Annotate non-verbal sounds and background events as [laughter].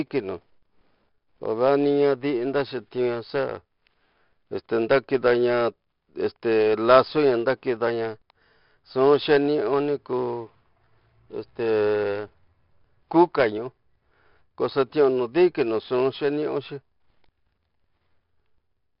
dikinu dani nadi ñu ña xetiru xa ñida kidani [hesitation] lasondakidanu ñxu xetisu ñiki [hesitation] kukanu ko xa ti ñu ñu dibinu ñxu xeni'xi.